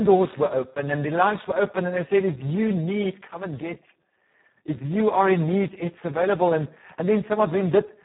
doors were open and their lives were open and they said, if you need, come and get. If you are in need, it's available. And, and then some of them did